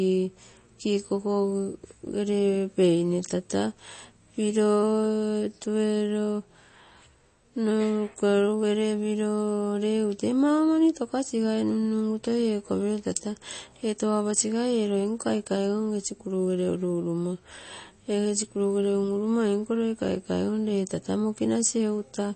kikoko gere peine, tata piro tuerole, noukerue piro lee egu tee mau mani tokasigai nunnungu. Ekopotaa, lee tee tou apasigai ee loinko kaikaigom ege sikuru ere uru-urumo lee egu tata taa mokinasi.